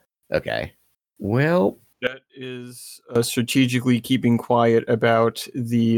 okay. Well, that is uh, strategically keeping quiet about the